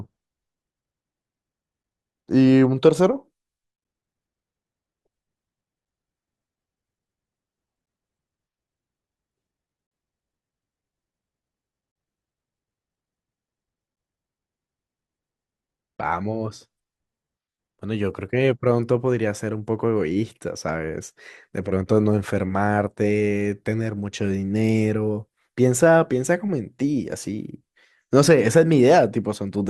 ¿Y un tercero? Vamos. Bueno, yo creo que de pronto podría ser un poco egoísta, ¿sabes? De pronto no enfermarte, tener mucho dinero. Piensa, piensa como en ti, así. No sé, esa es mi idea, tipo, son tus